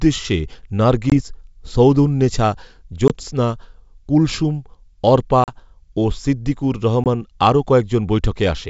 উদ্দেশ্যে নারগিস, সৌওদুন নেছা, জোসৎনা, কুলসুম, অর্পা, ও সিদ্দিকুর রহমানসহ আরো কয়েকজন বৈঠকে আসে